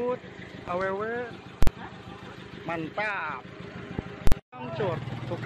awewe mantap cangcut